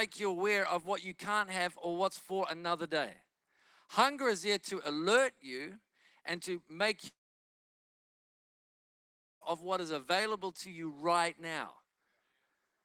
make you aware of what you can't have or what's for another day. Hunger is there to alert you and to make of what is available to you right now.